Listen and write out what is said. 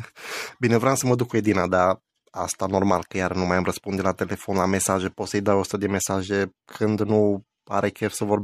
Bine, vreau să mă duc cu Edina, dar asta normal că iar nu mai am răspunde la telefon, la mesaje, pot să-i dau 100 de mesaje când nu are chef să